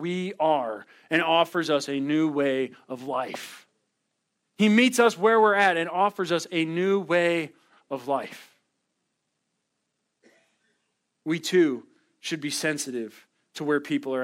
we are and offers us a new way of life. He meets us where we're at and offers us a new way of life. We too should be sensitive to where people are